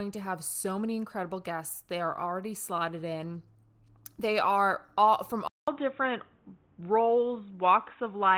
to have so many incredible guests. They are already slotted in. They are all from all different roles, walks of life,